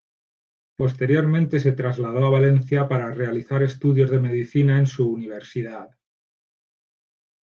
Posteriormente se trasladó a Valencia para realizar estudios de medicina en su Universidad.